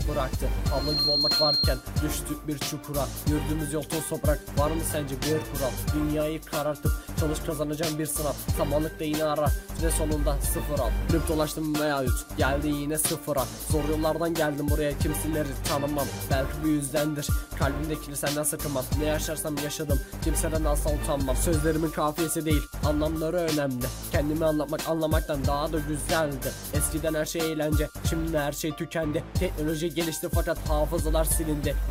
bıraktı Abla gibi olmak varken düştük bir çukura gördüğümüz yol toz toprak var mı sence bir kural Dünyayı karartıp Çalış kazanacağım bir sınav da yine ara Ve sonunda sıfır al Dönüp dolaştım veya üç Geldi yine sıfıra Zor yollardan geldim buraya kimseleri tanımam Belki bu yüzdendir Kalbimdekini senden sakınmam Ne yaşarsam yaşadım Kimseden asla utanmam Sözlerimin kafiyesi değil Anlamları önemli Kendimi anlatmak anlamaktan daha da güzeldi Eskiden her şey eğlence Şimdi her şey tükendi Teknoloji gelişti fakat hafızalar silindi